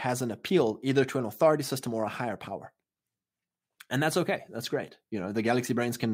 has an appeal either to an authority system or a higher power and that's okay that's great you know the galaxy brains can